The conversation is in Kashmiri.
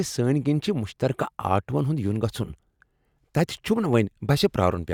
ز سٲنۍ کنۍ چھ مشترکہٕ آٹو ہن ہُنٛد یُن گژُھن خوش كران تتہٕ چُھمنہٕ وۄنۍ بسہِ پر٘ارُن